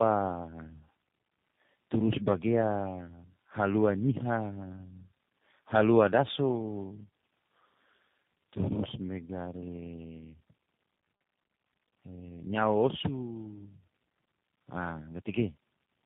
roa, turus bagea, halua nyiha, halua daso, turus mega re, nyao osu. a gatege